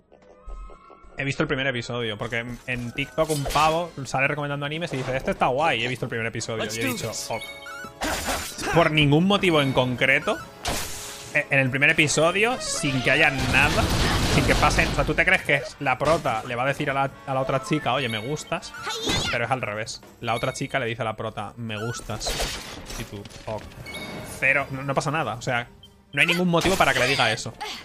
He visto el primer episodio, porque en TikTok un pavo sale recomendando animes y dice, este está guay. He visto el primer episodio y he dicho, oh". Por ningún motivo en concreto, en el primer episodio sin que haya nada, sin que pase. O sea, tú te crees que la prota le va a decir a la, otra chica, oye, me gustas, pero es al revés. La otra chica le dice a la prota, me gustas. Y tú, cero, no, no pasa nada. O sea, no hay ningún motivo para que le diga eso.